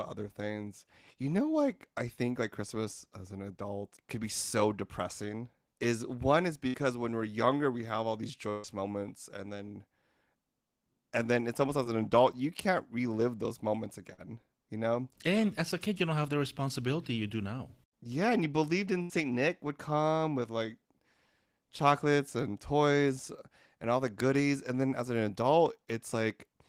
other things. You know, like I think like Christmas as an adult could be so depressing. Is one is because when we're younger we have all these joyous moments and then and then it's almost as an adult you can't relive those moments again you know and as a kid you don't have the responsibility you do now yeah and you believed in saint nick would come with like chocolates and toys and all the goodies and then as an adult it's like